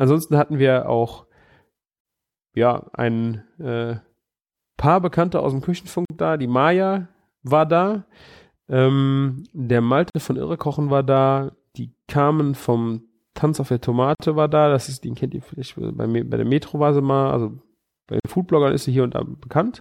ansonsten hatten wir auch, ja, ein äh, paar Bekannte aus dem Küchenfunk da. Die Maya war da. Ähm, der Malte von Irrekochen war da. Die Carmen vom Tanz auf der Tomate war da. Das ist, den kennt ihr vielleicht bei, bei der Metro war sie mal. Also bei den Foodbloggern ist sie hier und da bekannt.